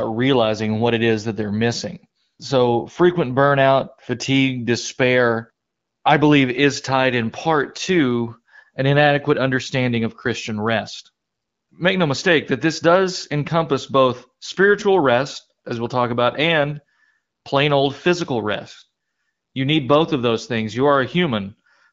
realizing what it is that they're missing. So, frequent burnout, fatigue, despair, I believe is tied in part to an inadequate understanding of Christian rest make no mistake that this does encompass both spiritual rest, as we'll talk about, and plain old physical rest. You need both of those things. You are a human,